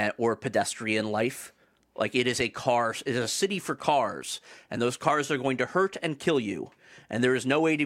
and, uh, or pedestrian life. Like it is a car, it is a city for cars, and those cars are going to hurt and kill you. And there is no way to